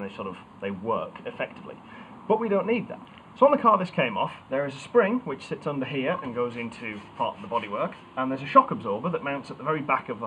they sort of they work effectively. But we don't need that. So on the car this came off, there is a spring which sits under here and goes into part of the bodywork, and there's a shock absorber that mounts at the very back of the